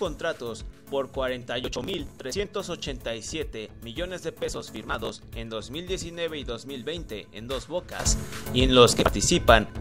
contratos por 48.387 millones de pesos firmados en 2019 y 2020 en dos bocas, y en los que participan